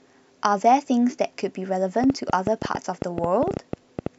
are there things that could be relevant to other parts of the world